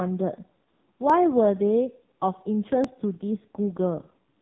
wonder why were they of interest to this schoolgirl